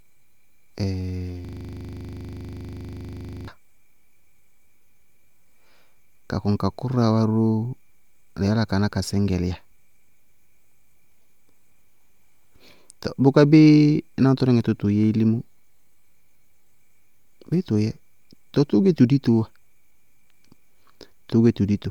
kakʋŋkakʋrʋráa wárɩ ró dɩí yála ka ná kasíñgɛlíya. Tɔɔ bʋká béé náñtɔnɩŋɛ tʋ, tʋʋ yɛ ilimó? Béé tʋʋ yɛ? Tʋwɛ tʋʋ gɛ tʋ ditoó wá, tʋʋ gɛ tʋ dito.